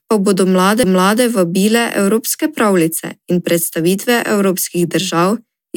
pa bodo mlade vabile evropske pravljice in predstavitve evropskih držav,